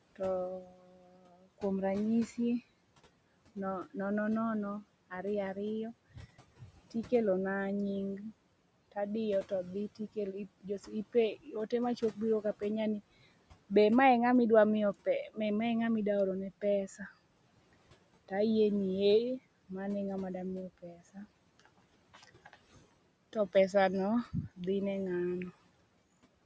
to kuom ranyisi nono nono ariyo ariyo tikelo na nying, tadiyo todhi to ote machuok biro kapenjani be ma e ngama idwa miyo, idwa orone pesa to ayie ni ee mano e ngama adwa piyo pesa to pesano dhi ne ng'ano.